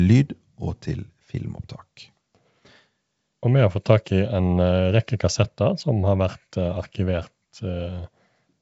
lyd og til filmopptak. Og vi har fått tak i en eh, rekke kassetter som har vært eh, arkivert eh,